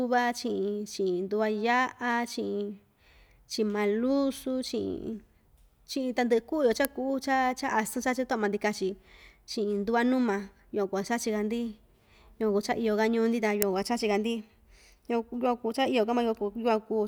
chiꞌin chiꞌin nduva yaꞌa chiꞌin chiꞌin malusu chiꞌin chiꞌin tandɨꞌɨ kuu‑yo chaꞌa kuꞌu cha cha asɨn chachi‑yo tuꞌva maa‑ndi kachi chiꞌin nduva numa yukuan kuu cha chachi kandi yukuan kuu cha iyo‑ka ñuu‑ndi ta yukuan kuu cha chachika‑ndi yua yukuan kuu cha iyo ka maa yuku yukuan kuu